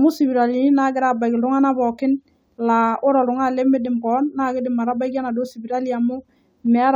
sipitalini nagira abaiki iltunganak pokin , laa ore oltungani lemidim keweon naa kidim atabaiki enaduo sipitali amu meeta